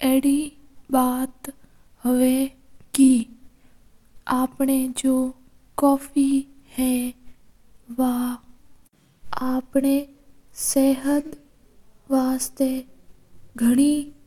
अड़ी बात हवा के कॉफी हवी जाकी अपना शरीर वास्ता अनाप